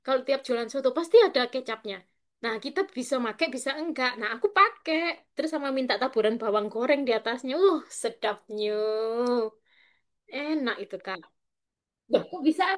kalau tiap jualan soto pasti ada kecapnya. Nah, kita bisa pakai bisa enggak. Nah, aku pakai terus sama minta taburan bawang goreng di atasnya. Uh, sedapnya. Enak itu, Kak. Loh, kok bisa